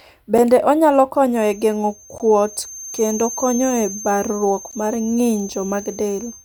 bende onyalo konyo e geng'o kuot kendo konyo e barruok mar ng'injo mag del